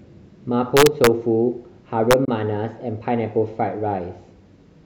Mapo Tofu Harum Manis and Pineapple Fried rice